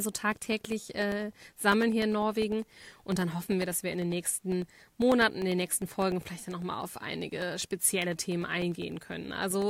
so tagtäglich äh, sammeln hier in Norwegen. Und dann hoffen wir, dass wir in den nächsten Monaten, in den nächsten Folgen vielleicht dann auch auf einige spezielle Themen eingehen können. Also